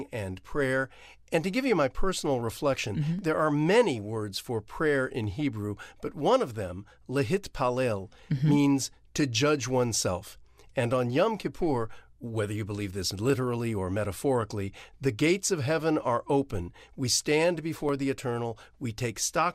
and prayer. And to give you my personal reflection, mm-hmm. there are many words for prayer in Hebrew, but one of them, lehit palel, mm-hmm. means to judge oneself. And on Yom Kippur, whether you believe this literally or metaphorically, the gates of heaven are open. We stand before the eternal, we take stock